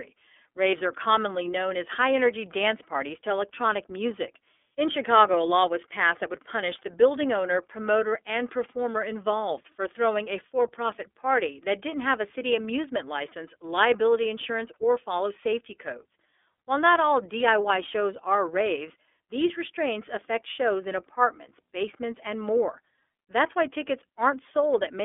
Raves are commonly known as high-energy dance parties to electronic music. In Chicago, a law was passed that would punish the building owner, promoter, and performer involved for throwing a for profit party that didn't have a city amusement license, liability insurance, or follow safety codes. While not all DIY shows are raves, these restraints affect shows in apartments, basements, and more. That's why tickets aren't sold at